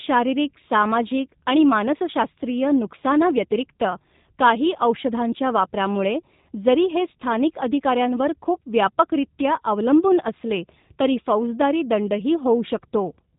शारीरिक, सामाजिक आणि मानसशास्त्रीय नुकसानाव्यतिरिक्त, काही औषधांच्या वापरामुळे, जरी हे स्थानिक अधिकाऱ्यांवर खूप व्यापकरीत्या अवलंबून असले, तरी फौजदारी दंडही होऊ शकतो.